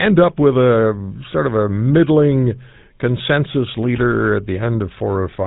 end up with a sort of a middling consensus leader at the end of four or five